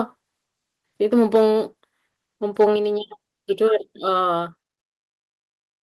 itu mumpung mumpung ininya tidur eh nanti kalau bangun